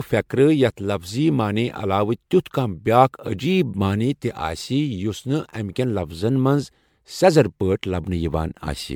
فؠقرٕ یَتھ لفظی مانے علاوٕ تیُتھ کانٛہہ بیٛاکھ عجیٖب مانے تہِ آسہِ یُس نہٕ أمی کؠن لفظن مَنٛز سؠزرٕ پٲٹی لبنہٕ یِوان آسہِ